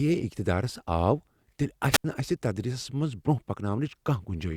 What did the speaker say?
A اقتدارس آو تیلہٕ آسہ نہٕ اسہ تدریسس منٛز برٛۄنٛہہ پکناونچ کانہہ گنجایش